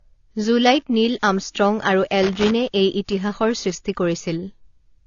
জুলাইত Neil Armstrong আৰু এলড্ৰিনে এই ইতিহাসৰ সৃষ্টি কৰিছিল